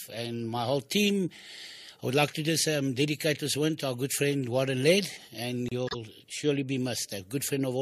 and my whole team. I would like to just um, dedicate this win to our good friend Warren Laird, and you'll surely be missed. A good friend of all